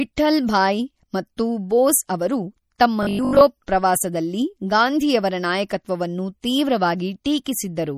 ವಿಠ್ಠಲ್‌ಭಾಯ್ ಮತ್ತು ಬೋಸ್ ಅವರು ತಮ್ಮ ಯುರೋಪ್ ಪ್ರವಾಸದಲ್ಲಿ ಗಾಂಧಿಯವರ ನಾಯಕತ್ವವನ್ನು ತೀವ್ರವಾಗಿ ಟೀಕಿಸಿದ್ದರು.